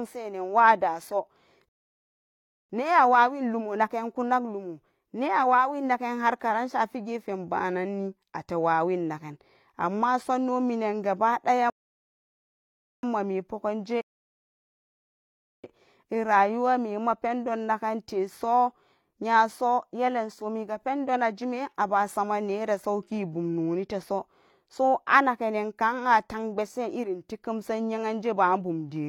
serewa adaso ne a wawin lomo nagun ke nak lomo ne awawin pen harkaran shafi gefen banne ate banan amina sunne menan ga ba daya immame pukanje rayu wame pendon nakgan teso nyaso yelen som ga pen de najum aba saman naran sauki abuninino teso so anaganan ka atan basen irin tekam sen nyanyan je banban